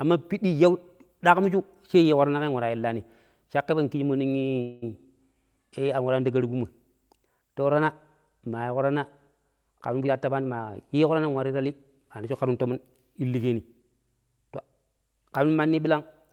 amma piddi yau dakamju she yiiko tana keeng beneng waara illaani. Cakkai pang kijimoi nong i-i an waraani ta karuku moi. Ta yu tana, maa yiiko tana kam nong fudi shita tabaani maa yiiko tana nwari tali maa neccoko kera yun tomon illikeeni kam nong manni birang